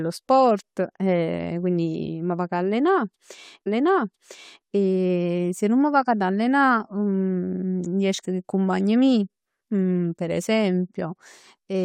lo sport e quindi m' vag 'a allenà. E si nun m' vag ad allenà, jesc cu 'e cumpagne meje, per esempio.